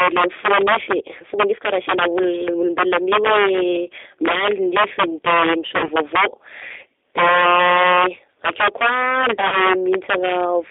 le mifogny nify mifogny nify ka raha sena olona olombelogna mi hoe mialy nifigny de misolo vôvô ,de akeo koa le mihintsagna